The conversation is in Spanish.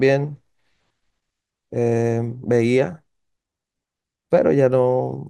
también em, veía, pero ya no